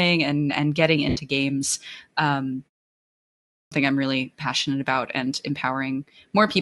learning and and getting into games, um, something I'm really passionate about and empowering more